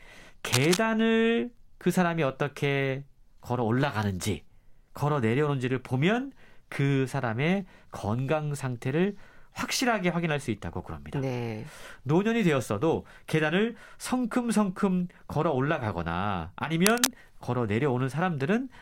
계단을 그 사람이 어떻게 걸어 올라가는지, 걸어 내려오는지를 보면 그 사람의 건강 상태를 확실하게 확인할 수 있다고 그럽니다. 네. 노년이 되었어도 계단을 성큼성큼 걸어 올라가거나 아니면 걸어 내려오는 사람들은